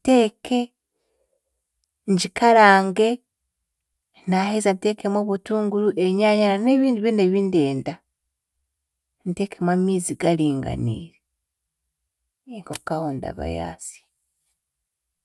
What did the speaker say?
ngiteeke, ngikarange naaheza nteekemu obutunguru, enyaanya na n'ebindi ebindi ebindenda, nteekemu amiizi garinganiire, enkoko aho ndaba yaasya.